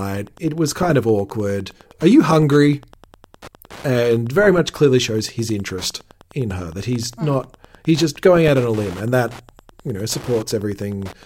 night, it was kind of awkward. Are you hungry? And very much clearly shows his interest in her, that he's mm. not, he's just going out on a limb. And that, you know, supports everything